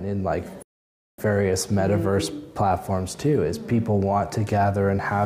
in like various metaverse mm -hmm. platforms too. Is people want to gather and have